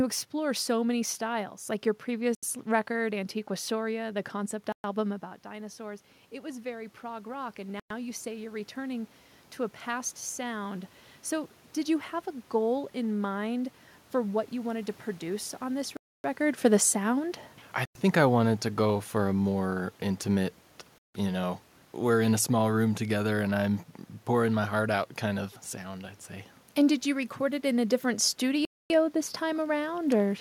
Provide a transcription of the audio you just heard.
you explore so many styles like your previous record Antiquasauria the concept album about dinosaurs it was very prog rock and now you say you're returning to a past sound so did you have a goal in mind for what you wanted to produce on this record for the sound i think i wanted to go for a more intimate you know we're in a small room together and i'm pouring my heart out kind of sound i'd say and did you record it in a different studio this time around or